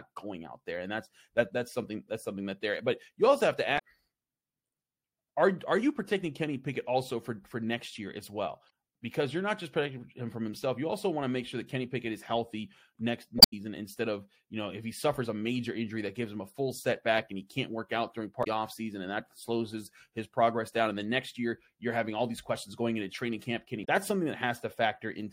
not going out there, and that's that that's something that's something that there. But you also have to ask Are, are you protecting Kenny Pickett also for, for next year as well? because you're not just protecting him from himself. You also want to make sure that Kenny Pickett is healthy next season instead of, you know, if he suffers a major injury that gives him a full setback and he can't work out during part offseason and that slows his, his progress down. And the next year, you're having all these questions going into training camp. Can That's something that has to factor into